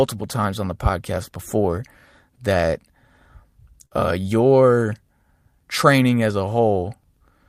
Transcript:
multiple times on the podcast before that uh, your training as a whole